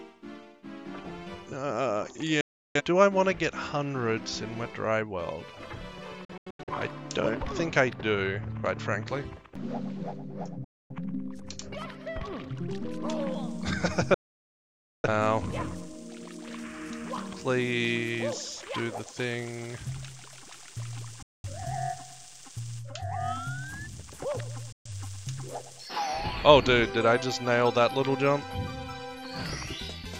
Uh, yeah, do I want to get hundreds in wet dry world? I don't think I do, quite frankly. Lamau. Please do the thing. Oh, dude, did I just nail that little jump?